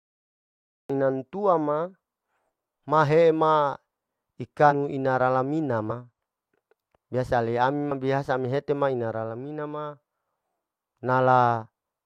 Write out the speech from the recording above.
ina inang tua ma mahema ikanu ina laramina ma, biasa ale ami biasa ami hete ma, ina ralamina ma nala